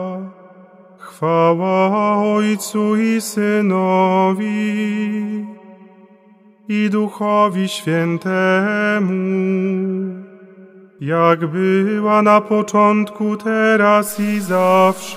Chwała Ojcu i Synowi i Duchowi Świętemu, jak była na początku, teraz i zawsze,